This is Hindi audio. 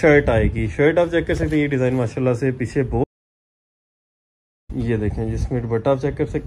शर्ट आएगी शर्ट आप चेक कर सकते हैं ये डिज़ाइन माशाल्लाह से पीछे बहुत ये देखें जिसमें दुपट्टा आप चेक कर सकते